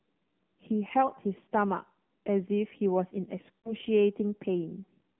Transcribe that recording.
he held his stomach as if he was in excruciating pain